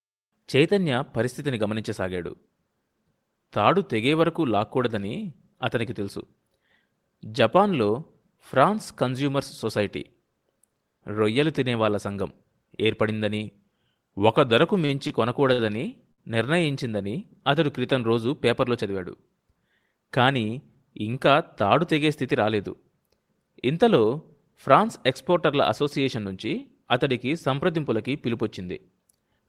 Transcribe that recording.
చైతన్య పరిస్థితిని గమనించసాగాడు తాడు తెగేవరకు లాక్కూడదని అతనికి తెలుసు జపాన్లో ఫ్రాన్స్ కన్జ్యూమర్స్ సొసైటీ రొయ్యలు తినేవాళ్ల సంఘం ఏర్పడిందని ఒక ధరకు మించి కొనకూడదని నిర్ణయించిందని అతడు క్రితం రోజు పేపర్లో చదివాడు కానీ ఇంకా తాడు తెగే స్థితి రాలేదు ఇంతలో ఫ్రాన్స్ ఎక్స్పోర్టర్ల అసోసియేషన్ నుంచి అతడికి సంప్రదింపులకి పిలుపొచ్చింది